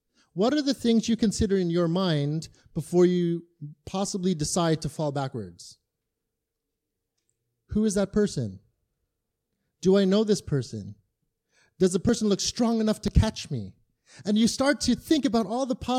what are the things you consider in your mind before you possibly decide to fall backwards? Who is that person? Do I know this person? Does the person look strong enough to catch me? And you start to think about all the